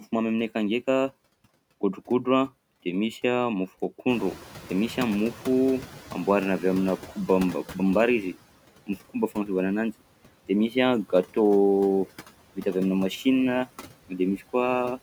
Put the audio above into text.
mofomamy aminay akagny ndraika: godrogodro a, de misy a mofo akondro, de misy a mofo amboarina avy aminà kombam-b- kobam-bary izy, mofo koba fagnantsovana ananjy; de misy a gâteau vita avy aminà machina, de misy koa